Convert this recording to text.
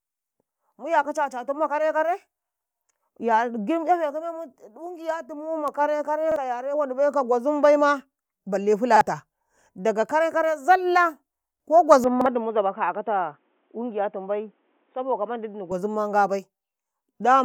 mu'yakau caca tumu ma kare-kare ya giɗ mu ɗafakau memu gamata katumu ma karai-karai ka bom wadibai ka qwazimbaima flata ka kata kare-kare nbatau ko qwazimma dumu mu zabanka akata bo mu bai ini qwazimma ngabai